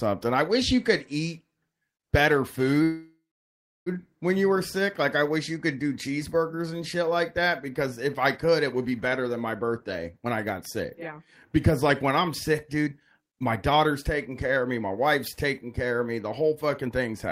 something. I wish you could eat better food when you were sick. Like I wish you could do cheeseburgers and shit like that because if I could, it would be better than my birthday when I got sick. Yeah. Because like when I'm sick, dude, my daughter's taking care of me, my wife's taking care of me, the whole fucking thing's